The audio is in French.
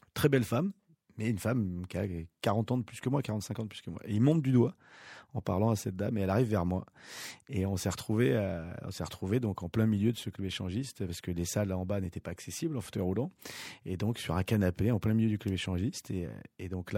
Très belle femme, mais une femme qui a 40 ans de plus que moi, 45 ans de plus que moi. Et il monte du doigt en parlant à cette dame et elle arrive vers moi. Et on s'est retrouvé, on s'est retrouvé donc en plein milieu de ce club échangiste parce que les salles là en bas n'étaient pas accessibles en fauteuil roulant. Et donc sur un canapé en plein milieu du club échangiste. et donc